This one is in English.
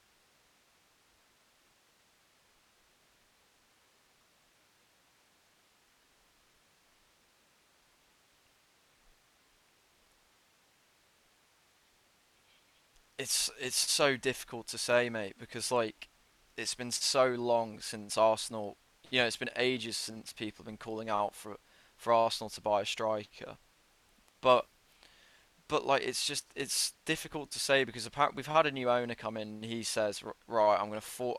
it's it's so difficult to say, mate, because like it's been so long since Arsenal. You know, it's been ages since people have been calling out for for Arsenal to buy a striker. But but like it's just it's difficult to say because apparently we've had a new owner come in. And he says, right, I'm gonna for,